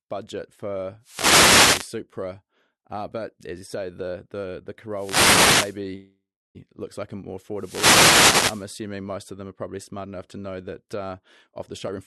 budget for a, a brand new Supra. Uh, but as you say, the, the, the Corolla maybe looks like a more affordable option. I, am assuming most of them are probably smart enough to know that uh, off the showroom